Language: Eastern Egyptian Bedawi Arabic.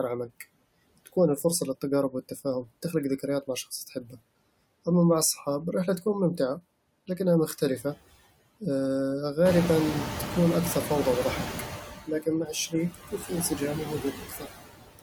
أعمق. تكون الفرصة للتقارب والتفاهم، وتخلق ذكريات مع شخص تحبه. أما مع الصحاب، الرحلة تكون ممتعة، لكنها مختلفة غالبًا أكثر فوضى وضحك، لكن مع الشريك، يكون فيه انسجام وهدوء أكثر.